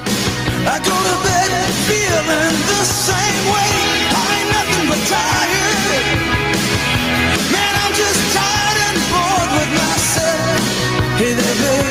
I go to bed feeling the same.